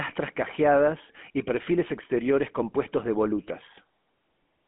pilastras cajeadas y perfiles exteriores compuestos de volutas.